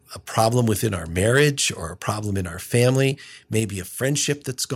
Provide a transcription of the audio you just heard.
a problem within our marriage or a problem in our family, maybe a friendship that's